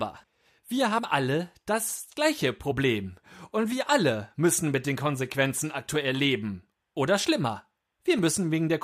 wir haben alle das gleiche Problem. Und wir alle müssen mit den Konsequenzen aktuell leben. Oder schlimmer, wir müssen wegen der